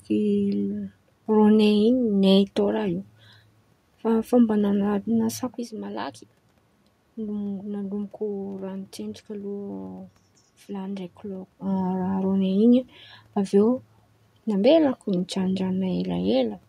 ron̈ay in̈y n̈ay tao raha io. Fa fômba nanasako izy malaky lomo-nalomoko ran̈o tsendriky alôha vilan̈y ndraiky lôko-ron̈ay in̈y avy eo nambelako nijan̈onjan̈o elaela